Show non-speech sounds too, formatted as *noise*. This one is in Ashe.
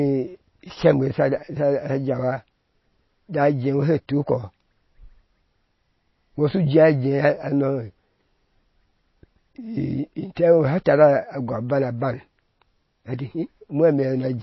ishem eye sha jawa da ajee ŋo she tukɔ iŋo shu jea ajea hano *hesitation* e intee sha tara agɔɔ a bn aban ati im uwheme na